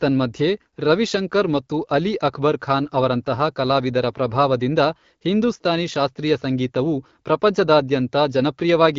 ಏತನ್ಮಧ್ಯೆ, ರವಿಶಂಕರ್ ಮತ್ತು ಅಲಿ ಅಕ್ಬರ್ ಖಾನ್ ಅವರಂತಹ ಕಲಾವಿದರ ಪ್ರಭಾವದಿಂದ ಹಿಂದೂಸ್ತಾನಿ ಶಾಸ್ತ್ರೀಯ ಸಂಗೀತವು ಪ್ರಪಂಚದಾದ್ಯಂತ ಜನಪ್ರಿಯವಾಗಿದೆ.